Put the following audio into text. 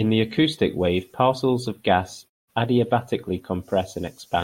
In the acoustic wave, parcels of gas adiabatically compress and expand.